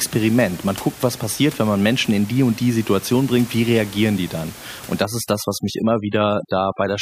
Experiment. Man guckt, was passiert, wenn man Menschen in die und die Situation bringt, wie reagieren die dann? Und das ist das, was mich immer wieder da bei der